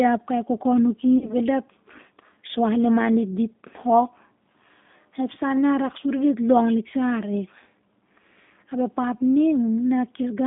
ap kui koko anuki bel diat suah liman lik dit ok. Ep sah na rak suri ap dit long lik sa arik. Ap ep ap ning ma kes an, tingau